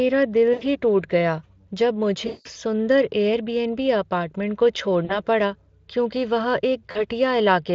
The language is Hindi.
मेरा दिल ही टूट गया जब मुझे सुंदर एयरबीएनबी अपार्टमेंट को छोड़ना पड़ा क्योंकि वह एक घटिया इलाके